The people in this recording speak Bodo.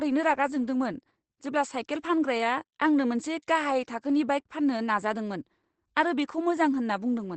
थारैनो रागा जोंदोंमोन जेब्ला साइकेल फानग्राया आंनो मोनसे गाहाइ थाखोनि बाइक फाननो नाजादोंमोन आरो बेखौ मोजां होनना बुंदोंमोन!